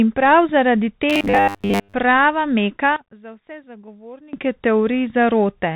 In prav zaradi tega je prava Meka za vse zagovornike teorij zarote.